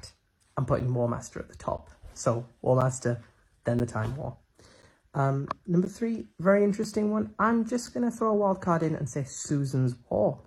I'm putting War Master at the top. So War Master, then the Time War. Um, number three, very interesting one. I'm just going to throw a wild card in and say Susan's War.